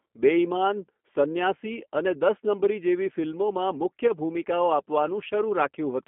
બેઈમાન, સંન્યાસી અને દસ નંબરી જેવી ફિલ્મોમાં મુખ્ય ભૂમિકાઓ આપવાનું શરુ રાખ્યું